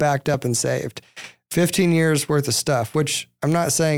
backed up and saved. 15 years worth of stuff, which I'm not saying